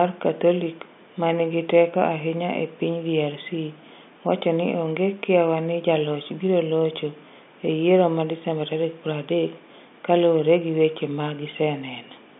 mar Katholik ma nigi teko ahinya e piny DRC, wacho ni onge kiawa ni jaloch biro locho e yiero ma Desemba 30, kaluwore gi weche ma giseneno.